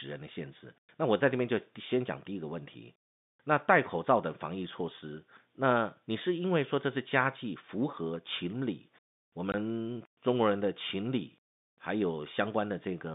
人的限制。那我在这边就先讲第一个问题。那戴口罩等防疫措施，那你是因为说这是家计，符合情理，我们中国人的情理，还有相关的这